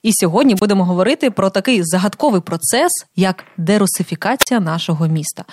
І сьогодні будемо говорити про такий загадковий процес, як дерусифікація нашого міста.